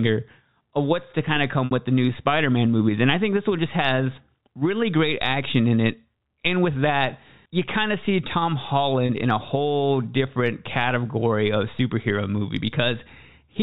of what's to kind of come with the new Spider Man movies. And I think this one just has really great action in it. And with that, you kind of see Tom Holland in a whole different category of superhero movie because